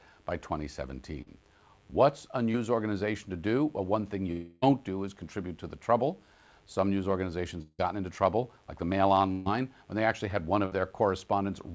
by 2017. What's a news organization to do? Well, one thing you don't do is contribute to the trouble. Some news organizations into trouble, like the Mail Online, when they actually had one of their correspondents